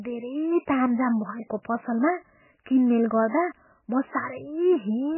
धेरै तामझाम भएको पसलमा किनमेल गर्दा म साह्रै हीन